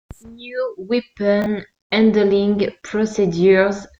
New weapon handling procedures